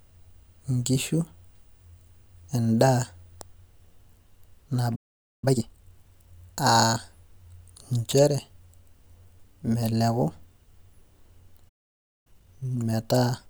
inkishu endaa nabaiki ah njere, meleku metaa